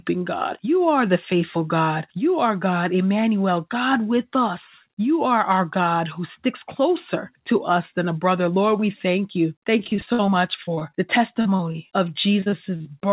keeping God. You are the faithful God. You are God, Emmanuel, God with us. You are our God who sticks closer to us than a brother. Lord, we thank you. Thank you so much for the testimony of Jesus's